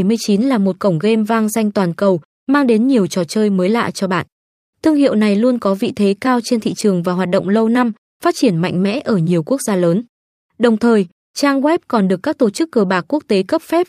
Win79 là một cổng game vang danh toàn cầu, mang đến nhiều trò chơi mới lạ cho bạn. Thương hiệu này luôn có vị thế cao trên thị trường và hoạt động lâu năm, phát triển mạnh mẽ ở nhiều quốc gia lớn. Đồng thời, trang web còn được các tổ chức cờ bạc quốc tế cấp phép